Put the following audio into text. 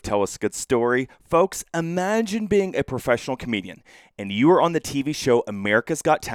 Tell Us a Good Story. Folks, imagine being a professional comedian and you are on the TV show America's Got